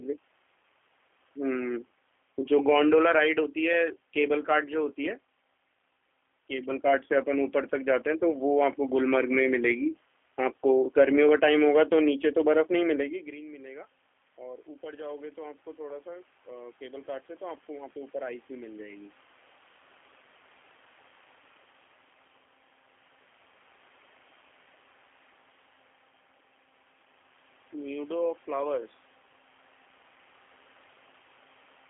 हम्म जो gondola ride होती है केबल कार्ट जो होती है केबल घाट से अपन ऊपर तक जाते हैं तो वो आपको गुलमर्ग में मिलेगी आपको गर्मियों का टाइम होगा तो नीचे तो बर्फ नहीं मिलेगी ग्रीन मिलेगा और ऊपर जाओगे तो आपको थोड़ा सा अ, केबल कार्ट से तो आपको वहाँ पे ऊपर आइस भी मिल जाएगी म्यूडो ऑफ फ्लावर्स